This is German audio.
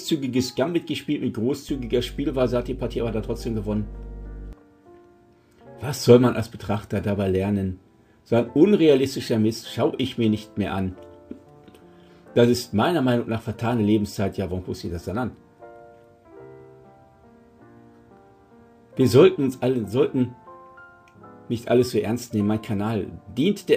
großzügiges Gambit gespielt mit großzügiger Spielweise, hat die Partie aber dann trotzdem gewonnen. Was soll man als Betrachter dabei lernen? So ein unrealistischer Mist schaue ich mir nicht mehr an. Das ist meiner Meinung nach vertane Lebenszeit. Ja, warum guckst ich das dann an? Wir sollten uns alle, sollten nicht alles so ernst nehmen. Mein Kanal dient der